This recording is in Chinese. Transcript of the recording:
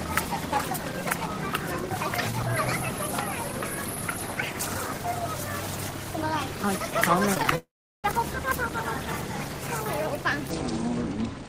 好美。